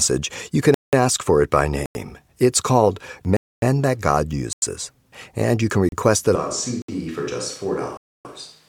message, you can ask for it by name. It's called Men That God Uses and you can request it on CD for just $4. And having your own